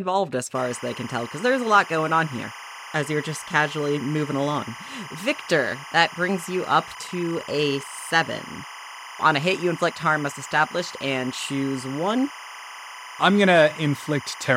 involved as far as they can tell, because there's a lot going on here as you're just casually moving along. Victor, that brings you up to a seven. On a hit, you inflict harm as established and choose one. I'm going to inflict